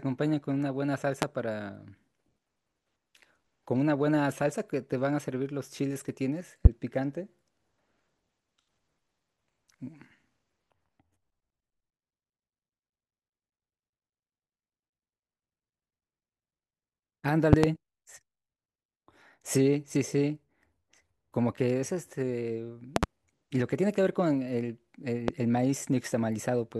acompaña con una buena salsa para, con una buena salsa que te van a servir los chiles que tienes, el picante. Ándale. Sí, sí, sí. Como que es este... Y lo que tiene que ver con el, el, el maíz nixtamalizado, pues,